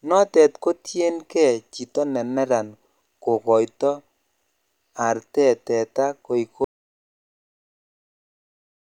notet kotiengee chito ne neran kokoito artet ,teta koek